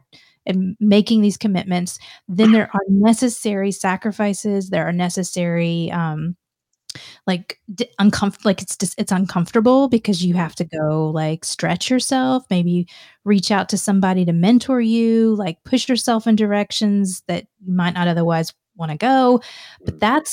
am making these commitments, then there are necessary sacrifices, there are necessary um, like d- uncomfortable like it's just it's uncomfortable because you have to go like stretch yourself maybe reach out to somebody to mentor you like push yourself in directions that you might not otherwise want to go but mm. that's